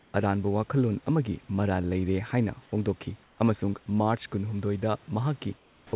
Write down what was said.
ꯑꯔꯥꯟꯕ ꯋꯥꯈꯜꯂꯣꯟ ꯑꯃꯒꯤ ꯃꯔꯥꯜ ꯂꯩꯔꯦ ꯍꯥꯢꯅ ꯐꯣꯡꯗꯣꯛꯈꯤ ꯑꯃꯁꯨꯡ ꯃꯥꯔꯆ ꯀꯨꯟꯍꯨꯝꯗꯣꯏꯗ ꯃꯍꯥꯛꯀꯤ